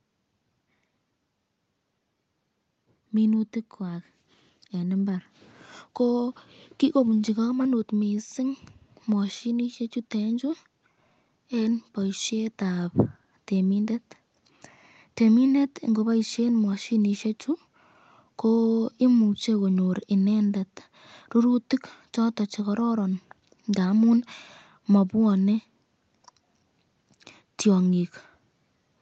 minutik kwak eng imbar ko , kikobunchi kamanut kot mising mashinishek chutenchu eng boisyetab temindet temindet ingoboisyen mashing chu ko imuche konyor inendet rurutik choton chekororon ndamun mabeane tyongik